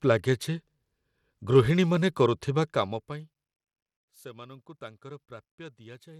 ଲାଗେ ଯେ ଗୃହିଣୀମାନେ କରୁଥିବା କାମ ପାଇଁ ସେମାନଙ୍କୁ ତାଙ୍କର ପ୍ରାପ୍ୟ ଦିଆଯାଏ